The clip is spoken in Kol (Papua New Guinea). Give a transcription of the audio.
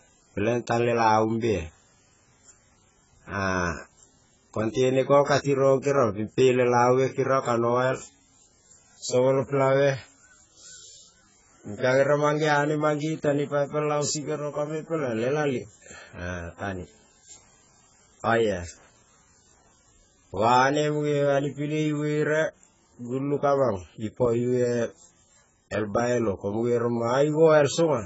Pelen tan lelabu bea kon te nekon kan ron keriana pelelabu me kerion pina noal soboio pe labe mange ane mange ten ne pai pel ausik pelen lela le ka ne. Oia none mune bani pine ibuere gulun ka mang ipo el bailu, ko mune ron manoi ni no al songa